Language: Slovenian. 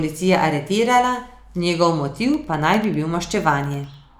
policija aretirala, njegov motiv pa bi naj bil maščevanje.